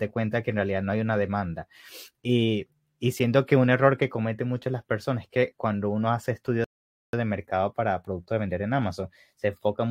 cuenta que en realidad no hay una demanda. Y, y siento que un error que cometen muchas las personas es que cuando uno hace estudios de mercado para productos de vender en Amazon, se enfoca